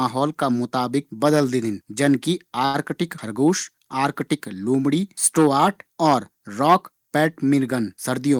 वातावरण का हिसाब सी अपणु रंग बदलदिन जन कि अर्कटीक खरगोश, लोमड़ी, सर्दियों